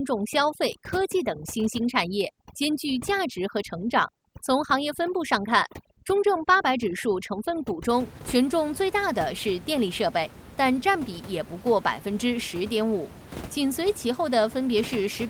重消费、科技等新兴产业，兼具价值和成长。从行业分布上看，中证八百指数成分股中，权重最大的是电力设备，但占比也不过百分之十点五，紧随其后的分别是食